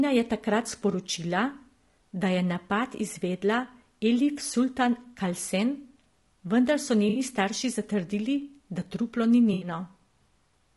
je takrat sporočila, da je napad izvedla Elif Sultan Kalsen, vendar so njeni starši zatrdili, da truplo ni njeno.